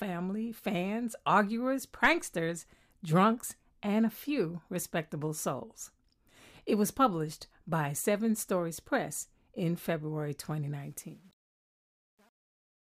family, fans, arguers, pranksters, drunks, and a few respectable souls. It was published by Seven Stories Press in February 2019. Gabriel